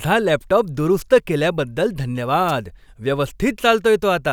Laptop दुरुस्त केल्याबद्दल धन्यवाद. व्यवस्थित चालतोय तो आता.